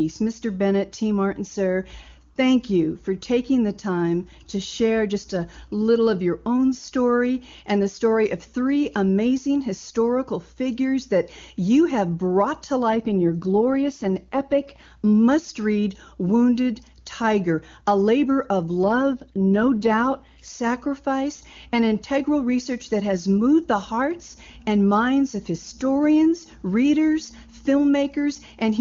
Mr. Bennett, T. Martin, sir, Thank you for taking the time to share just a little of your own story and the story of three amazing historical figures that you have brought to life in your glorious and epic must read Wounded Tiger, a labor of love, no doubt, sacrifice, and integral research that has moved the hearts and minds of historians, readers, filmmakers, and